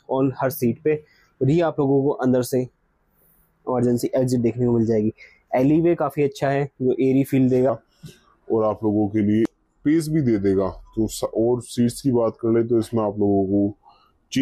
on her seat पे और ये आप लोगों को अंदर से इमरजेंसी एग्जिट देखने को मिल जाएगी एलीवे e काफ़ी अच्छा है जो एरी फील देगा और आप लोगों के लिए स्पेस भी दे देगा तो और सीट्स की बात कर ले तो इसमें आप लोगों को